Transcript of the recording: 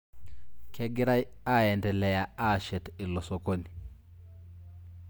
Kegirai aiendelea aashet ilo sokoni